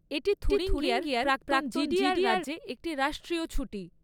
এটি থুরিঙ্গিয়ার প্রাক্তন জিডিআর রাজ্যে একটি রাষ্ট্রীয় ছুটি।